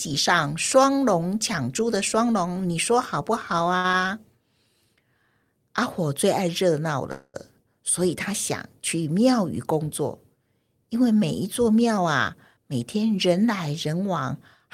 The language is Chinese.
脊上双龙抢珠的双龙，你说好不好啊？”阿火最爱热闹了，所以他想去庙宇工作，因为每一座庙啊，每天人来人往，